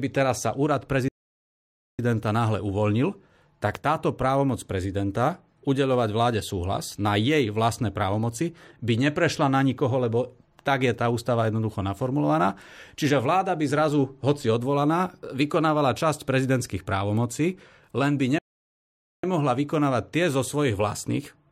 teraz sa úrad prezidenta náhle uvoľnil, tak táto právomoc prezidenta udelovať vláde súhlas na jej vlastné právomoci by neprešla na nikoho, lebo tak je tá ústava jednoducho naformulovaná. Čiže vláda by zrazu, hoci odvolaná, vykonávala časť prezidentských právomocí, len by nemohla vykonávať tie zo svojich vlastných,